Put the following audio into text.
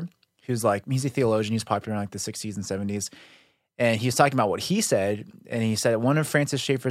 who's like he's a theologian. He's popular in like the '60s and '70s, and he was talking about what he said. And he said one of Francis Schaeffer's